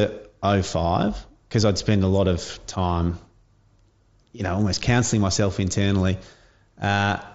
05 because I'd spend a lot of time, you know, almost counselling myself internally, uh,